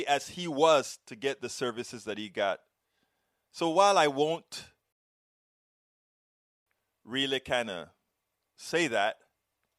as he was to get the services that he got. So while I won't really kind of say that,